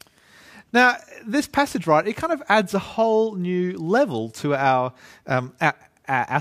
Now, this passage, right, it kind of adds a whole new level to our, um, our, our